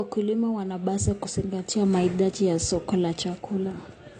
Wakulima wanapaswa kuzingatia mahitaji ya soko la chakula.